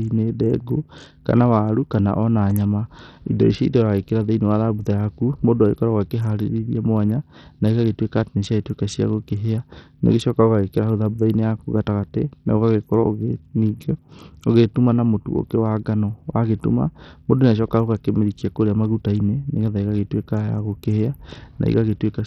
nĩ ndengũ kana warũ kana ona nyama indo ici ĩrĩa ũragĩkĩra thĩinĩ wa thambũtha inĩ yakũ mũndũ agĩkoragwo akĩharĩrĩirie mwanya na ĩgagĩtwĩka atĩ nĩciagĩtwĩka cia gũkĩhĩa nĩ ũcokaga ũgagĩciĩkĩra haũ thambũtha inĩ gatagtĩ na ũgagĩkorwo ũgĩ ningĩ ũgĩgĩtũma na mũtũ ũngĩ wa ngano watũma mũndũ nĩ acoka aka mĩrikia kũrĩa magũtainĩ nĩ getha ĩgagĩtwĩka ya kũhĩa na ĩgagĩtwĩka